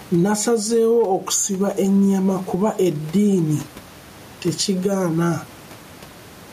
Nnasazeewo okusiba ennyama kuba eddiini tekigaana.